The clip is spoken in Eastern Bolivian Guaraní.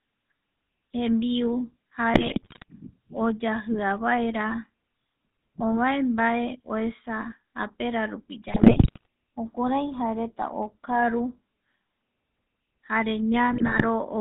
jembiu jare ,oyajia vaera, ovae mbae oesa japerarupiyave jokurai jaereta okaru, jare ñanaro